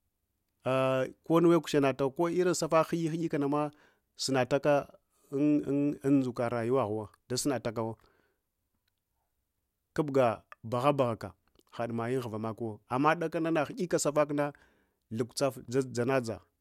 kunnuwe kushanata ko irin safaka hudik hudi kanama suna taka un dzuka rayuwa ghu da sunatakawo kabga baha bahaka haɗ mayun mhuvamakuwa amma dakana nahu’ika safakna thukusaf dzana dza